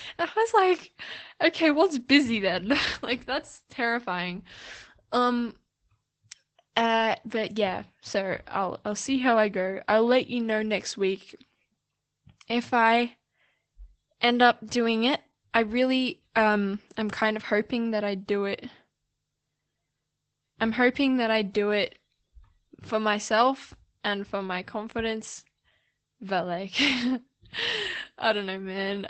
And I was like, Okay, what's busy then? like, that's terrifying. Um, uh, but yeah, so I'll I'll see how I go. I'll let you know next week if I end up doing it. I really um I'm kind of hoping that I do it. I'm hoping that I do it for myself and for my confidence, but like I don't know, man.